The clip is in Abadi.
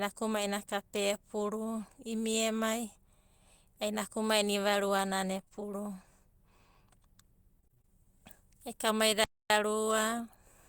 epuru, imia ai nakumainai iva ruanana epuru. Ai kaumaida rua